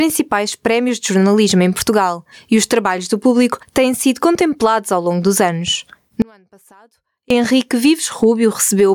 principais prémios de jornalismo em Portugal e os trabalhos do público têm sido contemplados ao longo dos anos. No Henrique Vives Rúbio recebeu o